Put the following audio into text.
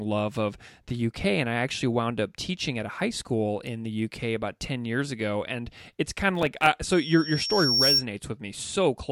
love of the UK. And I actually wound up teaching at a high school in the UK about ten years ago. And it's kind of like uh, so your your story resonates with me so